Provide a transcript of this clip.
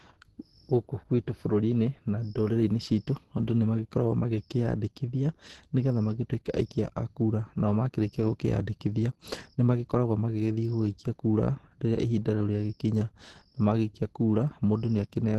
Gũkũ gwitũ bũrũri-inĩ na ndũrĩrĩ-inĩ citũ, andũ nĩ magĩkoragwo magĩkĩyandĩkithia nĩgetha magĩtuĩke aikia a kura. Nao makĩrĩkia gũkĩyandĩkithia, nĩ magĩkoragwo magĩgĩthiĩ gũgĩikia kura rĩrĩa ihinda rĩu rĩagĩkinya. Na magĩikia kura, mũndũ nĩ akĩneagwo